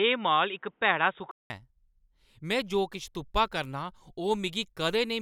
एह् माल इक भैड़ा सुखना ऐ। में जो किश तुप्पा करनां, ओह् मिगी कदें नेईं